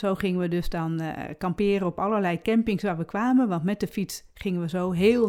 zo gingen we dus dan eh, kamperen op allerlei campings waar we kwamen. Want met de fiets gingen we zo heel